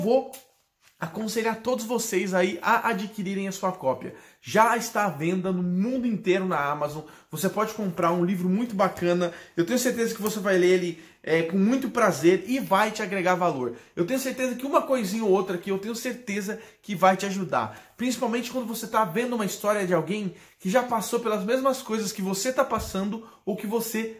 vou aconselhar todos vocês aí a adquirirem a sua cópia já está à venda no mundo inteiro na Amazon. Você pode comprar um livro muito bacana. Eu tenho certeza que você vai ler ele é, com muito prazer e vai te agregar valor. Eu tenho certeza que uma coisinha ou outra aqui eu tenho certeza que vai te ajudar. Principalmente quando você está vendo uma história de alguém que já passou pelas mesmas coisas que você está passando ou que você